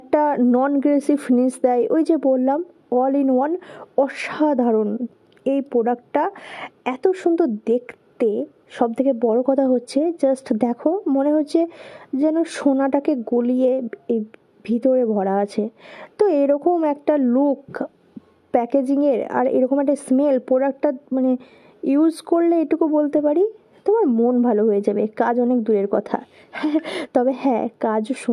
একটা নন গ্রেসিভ ফিনিশ দেয় ওই যে বললাম অল ইন ওয়ান অসাধারণ এই প্রোডাক্টটা এত সুন্দর দেখতে সব থেকে বড় কথা হচ্ছে জাস্ট দেখো মনে হচ্ছে যেন সোনাটাকে গলিয়ে এই ভিতরে ভরা আছে তো এরকম একটা লুক প্যাকেজিংয়ের আর এরকম একটা স্মেল প্রোডাক্টটা মানে ইউজ করলে এটুকু বলতে পারি তোমার মন ভালো হয়ে যাবে কাজ অনেক দূরের কথা তবে হ্যাঁ কাজও